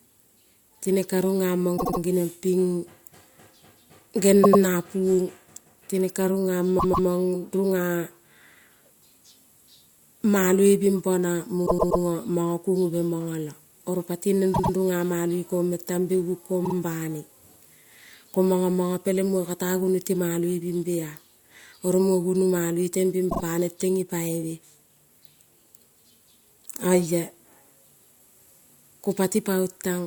Tinen ka runamon geniong pin gena puon tinen karuna maloi bimbo na mono kuonobe monolo ko patinen runa maloi kon mentan beuon kon mentan banen. Ko mono mon pelen muno kata guono timaloi bimbea, oro muno guono maloi te bin ba nen nipaibe. Oia ko ti paon kopa